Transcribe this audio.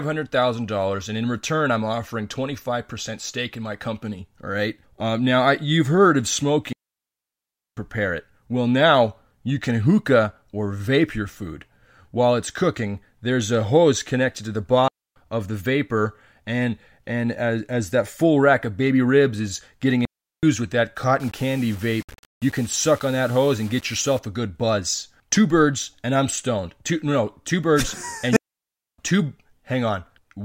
$500,000 and in return, I'm offering 25% stake in my company. All right. Um, now, I, you've heard of smoking prepare it. Well, now you can hookah or vape your food. While it's cooking, there's a hose connected to the bottom of the vapor and and as, as that full rack of baby ribs is getting infused with that cotton candy vape, you can suck on that hose and get yourself a good buzz two birds and I'm stoned. Two no, two birds and Two hang on.